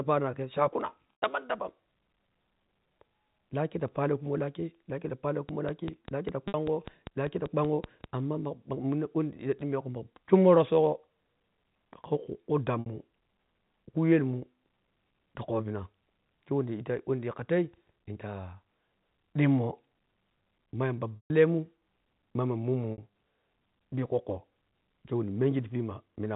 chakuna dabam dabam lacke ta pawi khumo lahkhe lahke fa kbongho lahkhe ta kbango amma ma kha dha yho khan kyominni roso gho kko khudhammun khuyelrm ta khobina khe wahnhi dhinghe khatai nhita dhummoh ma yamba oa kkeman ma yamba mummun dhikwokwo wah whi mengi ti pama